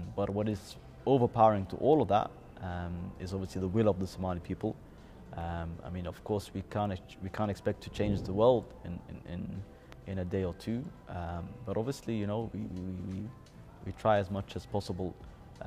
but what is overpowering to all of that um, is obviously the will of the Somali people. Um, I mean, of course, we can't, we can't expect to change the world in, in in a day or two. Um, but obviously, you know, we, we, we, try as much as possible,